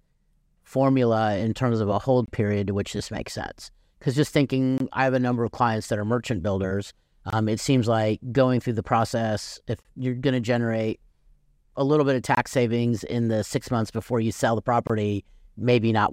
formula in terms of a hold period to which this makes sense? Because just thinking, I have a number of clients that are merchant builders. Um, it seems like going through the process, if you're going to generate a little bit of tax savings in the six months before you sell the property, maybe not